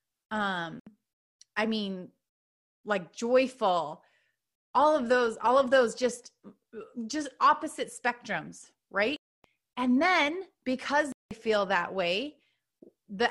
um, I mean, like joyful, all of those, all of those just, just opposite spectrums, right? And then because feel that way, the